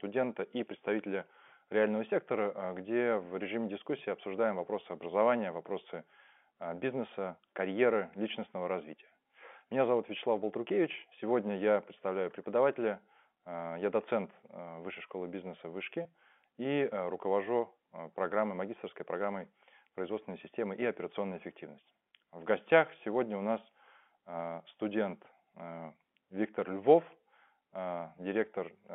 студента и представителя реального сектора, э, где в режиме дискуссии обсуждаем вопросы образования, вопросы бизнеса, карьеры, личностного развития. Меня зовут Вячеслав Болтрукевич. Сегодня я представляю преподавателя. Я доцент Высшей школы бизнеса Вышки и руковожу программой, магистрской программой производственные системы и операционная эффективность. В гостях сегодня у нас э, студент э, Виктор Львов, э, директор